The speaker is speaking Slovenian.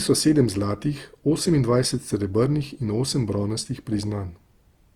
so sedem zlatih, osemindvajset srebrnih in osem bronastih priznanj.